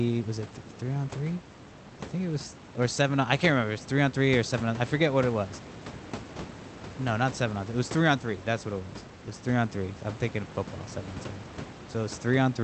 was it th- three on three? I think it was or seven. On, I can't remember. It was three on three or seven on. I forget what it was no, not seven on. It was three on three. That's what it was. It was three on three. I'm thinking of football, seven on sevens. So it was three on